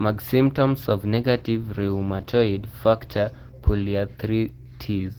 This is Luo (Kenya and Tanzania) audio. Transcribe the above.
mag symptoms of Negative rheumatoid factor polyarthritis?